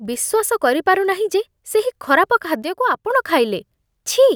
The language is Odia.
ବିଶ୍ୱାସ କରିପାରୁ ନାହିଁ ଯେ ସେହି ଖରାପ ଖାଦ୍ୟକୁ ଆପଣ ଖାଇଲେ। ଛିଃ!